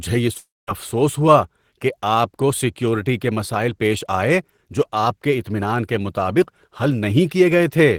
مجھے یہ سن افسوس ہوا کہ آپ کو سیکیورٹی کے مسائل پیش آئے جو آپ کے اطمینان کے مطابق حل نہیں کیے گئے تھے۔